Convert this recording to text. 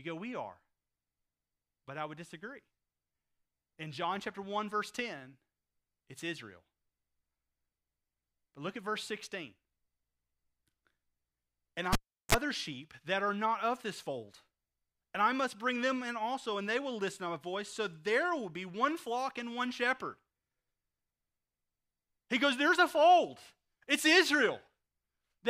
go, we are. But I would disagree. In John chapter 1, verse 10, it's Israel. But look at verse 16. And I other sheep that are not of this fold. And I must bring them in also, and they will listen to my voice. So there will be one flock and one shepherd. He goes, There's a fold. It's Israel.